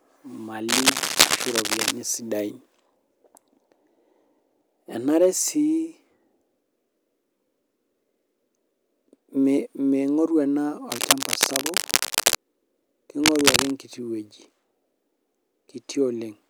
ena daa ashu ketum imali sidain, enare sii ming'oru ena olchamba sapuk king'oru ake enkiti weji, kiti oleng